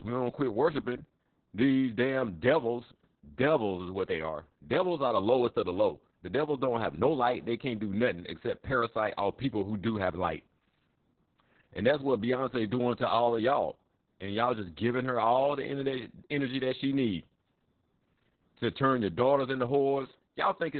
we don't quit worshiping these damn devils. Devils is what they are. Devils are the lowest of the low. The devils don't have no light. They can't do nothing except parasite all people who do have light. And that's what Beyonce doing to all of y'all. And y'all just giving her all the energy that she need to turn your daughters into whores. Y'all think it's